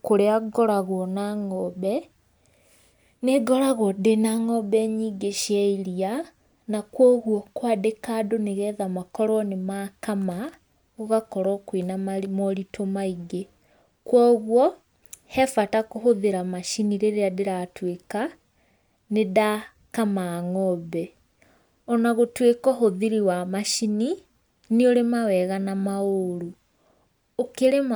kũrĩa ngoragwo na ngombe nĩgoragwo ndĩna ngombe nyĩngĩ cia iria na kũogwo kũandĩka andũ nĩgetha makorwo nĩ makama, gũgakorwo kwĩna maũrĩtũ maĩngĩ kwogwo he bata kũhĩthĩra macini rĩrĩra ndĩratũĩka nĩ dakama ngombe, ona gũtũĩka ũhũthĩri wa macini nĩ ũrĩ mawega na maũrũ